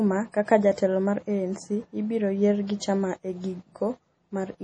Zuma kaka jatelo mar ANC ibiro yier gi chama e giko mar